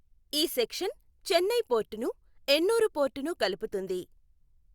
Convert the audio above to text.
ఈ సెక్షన్ చెన్నై పోర్టును, ఎణ్ణూరు పోర్టును కలుపుతుంది.